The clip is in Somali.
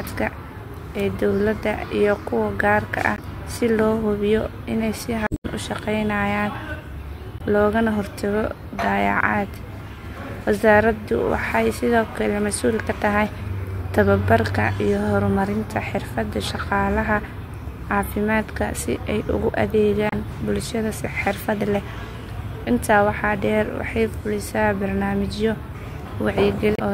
ee dawladda iyo kuwa gaarka ah si loo hubiyo inay si u shaqeynayaan loogana hortago dayacaad. Wasaaraddu waxay sidoo kale masuul ka tahay tababarka iyo horumarinta xirfadda shaqaalaha caafimaadka si ay ugu adeegaan bulshada si xirfad leh. Intaa waxaa dheer waxay fulisaa barnaamijyo wacyigelin oo